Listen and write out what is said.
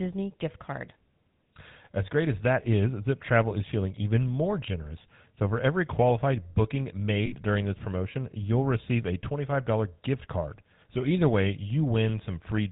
Disney gift card. As great as that is, Zip Travel is feeling even more generous. So, for every qualified booking made during this promotion, you'll receive a $25 gift card. So, either way, you win some free